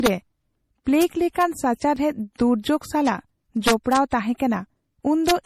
plague ᱞᱮᱠᱟᱱ ᱥᱟᱪᱟᱨᱦᱮᱫ ᱫᱩᱨᱡᱳᱜ ᱥᱟᱞᱟᱜ ᱡᱚᱯᱲᱟᱣ ᱛᱟᱦᱮᱸ ᱠᱟᱱᱟ ᱩᱱᱫᱚ